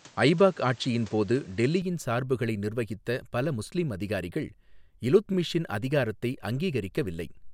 ஐபாக் ஆட்சியின் போது டெல்லியின் சார்புகளை நிர்வகித்த பல முஸ்லீம் அதிகாரிகள், இலுத்மிஷின் அதிகாரத்தை அங்கீகரிக்கவில்லை.